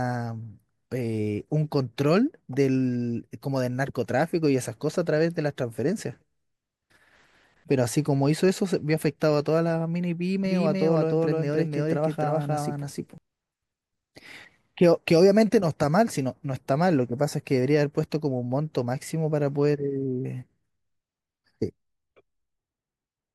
una, eh, un control del, como del narcotráfico y esas cosas a través de las transferencias. Pero así como hizo eso, se vio afectado a todas las mini pymes o a todos los emprendedores que trabajaban así. po. Que, o- que obviamente no está mal, sino no está mal. Lo que pasa es que debería haber puesto como un monto máximo para poder. eh, sí,